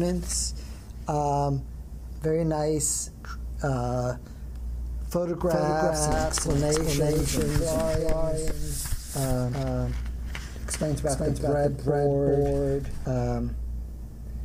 components. Um, very nice uh, photographs and explanations and drawings. Um, explains about the breadboard, um,